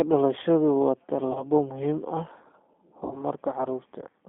dhalashadu waa tallaabo muhiim u ah horumarka carruurta.